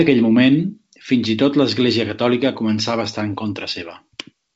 d'aquell moment, fins i tot l'Església Catòlica començava a estar en contra seva.